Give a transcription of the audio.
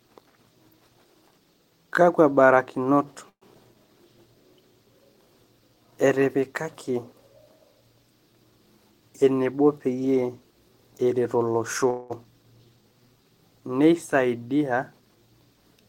Kakwa barakinot etipikake enebo peyie eret olosho, neisaidia